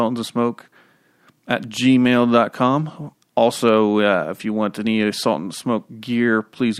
Sultans of Smoke at gmail.com. Also, uh, if you want any Sultans of Smoke gear, please